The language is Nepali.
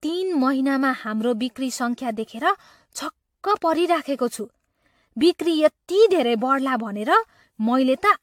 तिन महिनामा हाम्रो बिक्री सङ्ख्या देखेर छक्क परिराखेको छु। बिक्री यति धेरै बढ्ला भनेर मैले त